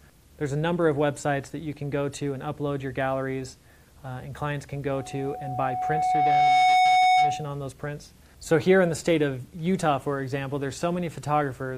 There's a number of websites that you can go to and upload your galleries, uh, and clients can go to and buy prints through them, and you just make a commission on those prints. So here in the state of Utah, for example, there's so many photographers